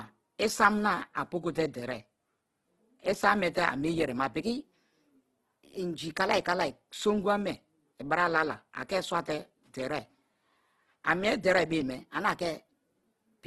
isam ane apokote derie̱ isame te amie yerime apiki inji kalai kalai songu anne ibara lala akeswate derie amie derie bo ye me ane ake